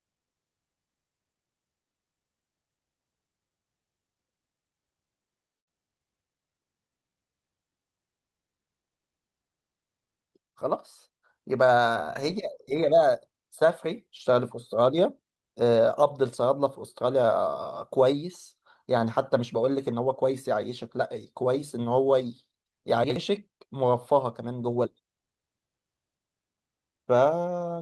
خلاص يبقى هي هي بقى سافري اشتغلي في استراليا آه، قبض الصيادله في استراليا آه، كويس يعني حتى مش بقول لك ان هو كويس يعيشك لا كويس ان هو ي- يعيشك مرفهه كمان جوه البيت. فتبقي